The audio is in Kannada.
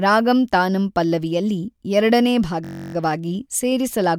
ರಾಗಂ ತಾನಂ ಪಲ್ಲವಿಯಲ್ಲಿ ಎರಡನೇ ಭಾಗವಾಗಿ ಸೇರಿಸಲಾಗುತ್ತದೆ.